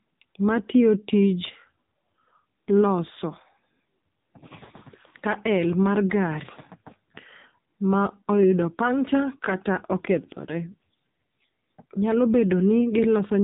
matiyo tij loso tael mar gari ma oyudo pucnture kata okethore. Nyalo bedo ni giloso